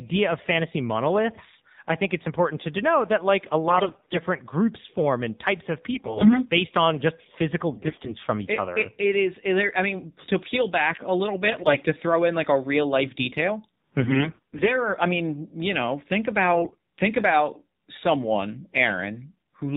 idea of fantasy monoliths, I think it's important to denote that like a lot of different groups form and types of people mm-hmm. based on just physical distance from each it, other. It, it is, there, I mean, to peel back a little bit, like to throw in like a real life detail. Mm-hmm. There are, I mean, you know, think about, think about someone, Aaron, who